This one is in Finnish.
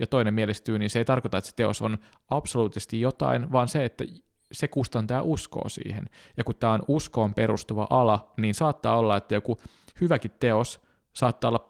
ja toinen mielistyy, niin se ei tarkoita, että se teos on absoluuttisesti jotain, vaan se, että se kustantaja uskoo siihen. Ja kun tämä on uskoon perustuva ala, niin saattaa olla, että joku hyväkin teos – saattaa olla